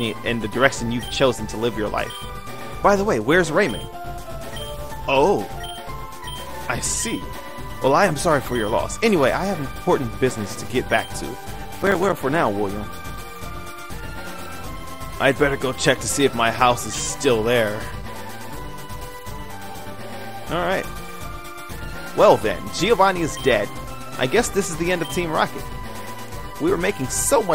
in the direction you've chosen to live your life. By the way, where's Raymond? Oh. I see. Well, I am sorry for your loss. Anyway, I have important business to get back to. Farewell for now, William. I'd better go check to see if my house is still there. Alright. Well then, Giovanni is dead. I guess this is the end of Team Rocket. We were making so much